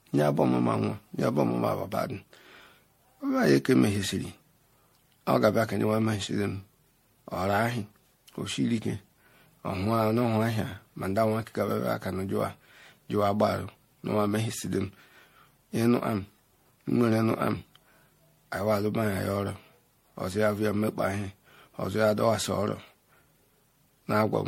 na ya bu omamara nwe nu ya bu omamara badu obular ye ke ameohele o ga na ke nile niya emeh chlem orahe o stirike divah onu owaheya ma nda nwe ke kam ya ma kalun juwa jiwa baru nu wa emishidem nye nu am nwere nu am, ayi wa lubiya rime oro osiya voya imkpa neh osiya dowa si oro nu agwa